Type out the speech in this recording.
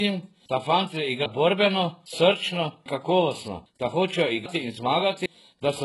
da fantje igrajo borbeno, srčno in kakovostno, da hočejo igrati in zmagati, da so